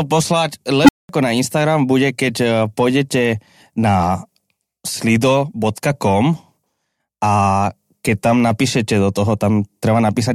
to poslať, lepšie ako na Instagram bude, keď e, pôjdete na slido.com a keď tam napíšete do toho, tam treba napísať